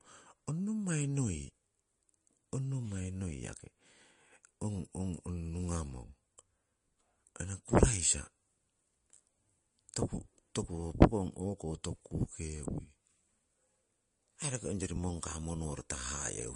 ong nommai noi, ong nommai noi yaki ong ong nungamong, ana kuraisa toku toku ho pokong o'ko kukewui, aii roki ongyori mongka monoro hayeuhetong,